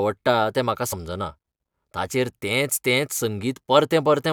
आवडटा तें म्हाका समजना. ताचेर तेंच तेंच संगीत परतें परतें